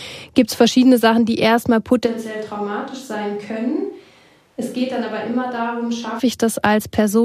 gibt es verschiedene Sachen, die erstmal potenziell traumatisch sein können. Es geht dann aber immer darum, schaffe ich das als Person,